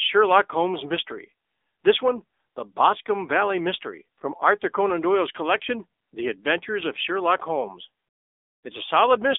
Sherlock Holmes mystery. This one, The Boscombe Valley Mystery, from Arthur Conan Doyle's collection, The Adventures of Sherlock Holmes. It's a solid